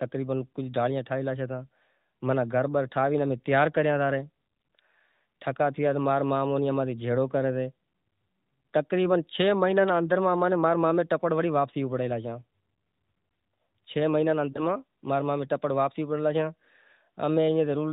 لاگشے چمکہ ای ماں گڈ بھی نیہرے سے، دوا بھی لاگشے ویہاونڑ بھی ڈوکھیا پڑیں چم کہ ایک ایک دانڑو پٹنڑو پڑے پنڑ ریٹ تو پسے نصیب روں سے، کنیں ترن سو چار سو روپیا کلو